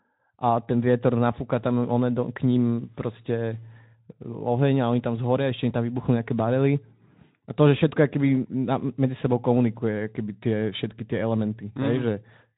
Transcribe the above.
a ten vietor nafúka tam one do, k ním proste e, oheň a oni tam zhoria, ešte im tam vybuchnú nejaké barely. A to, že všetko keby medzi sebou komunikuje, keby tie, všetky tie elementy. Mm. Hej, mhm. že,